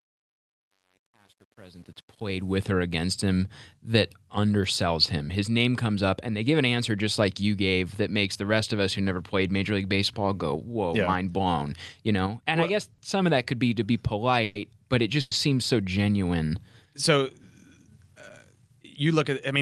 won't hear a guy, past or present, that's played with or against him that undersells him. His name comes up and they give an answer just like you gave that makes the rest of us who never played Major League Baseball go, whoa, yeah. mind blown, you know? And well, I guess some of that could be to be polite, but it just seems so genuine. So uh, you look at, I mean,